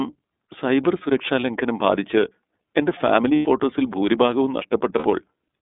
cyber സുരക്ഷാലംഘനം ബാധിച്ച് എന്റെ ഫാമിലി ഫോട്ടോസിൽ ഭൂരിഭാഗവും നഷ്ടപ്പെട്ടപ്പോൾ